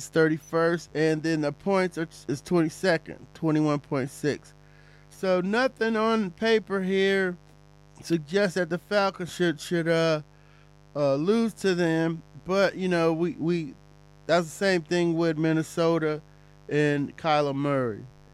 31st, and then the points are, is 22nd, 21.6. So nothing on paper here suggests that the Falcons should should uh, uh lose to them. But you know we we that's the same thing with Minnesota and Kyler Murray